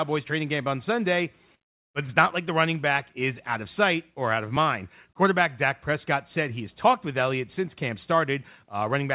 Cowboys training camp on Sunday but it's not like the running back is out of sight or out of mind. Quarterback Dak Prescott said he has talked with Elliott since camp started. Uh, running